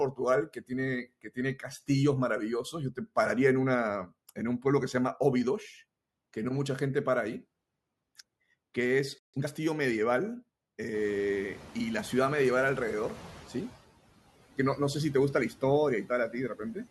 Portugal que tiene, que tiene castillos maravillosos. Yo te pararía en, una, en un pueblo que se llama Óbidos, que no mucha gente para ahí, que es un castillo medieval eh, y la ciudad medieval alrededor, ¿sí? Que no, no sé si te gusta la historia y tal a ti de repente.